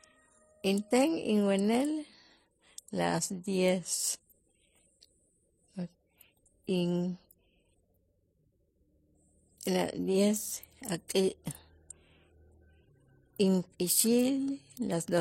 Inten inwenel las diez in las diez ak'ä' inp'i'xil las